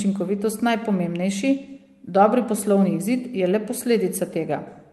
učinkovitost najpomembnejši, dobri poslovni izid je le posledica tega.